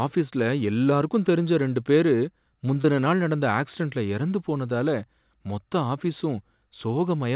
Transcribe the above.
ஆஃபீஸ்ல எல்லாருக்கும் தெரிஞ்ச ரெண்டு பேரு முந்தின நாள் நடந்த ஆக்சிடென்ட்ல இறந்து போனதால மொத்த ஆஃபீஸும் சோகமயமா